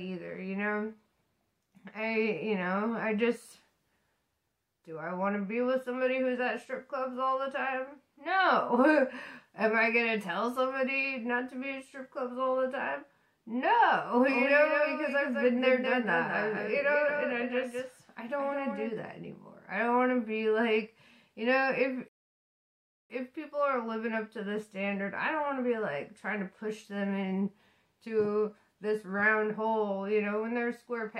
either, you know. I, you know, I just do I want to be with somebody who's at strip clubs all the time? No. Am I going to tell somebody not to be in strip clubs all the time? No, you know, because I've been there, done that. I, you know, and I just, I don't want to do that anymore. I don't want to be like, you know, if if people are living up to the standard, I don't want to be like trying to push them in to this round hole, you know, when they're square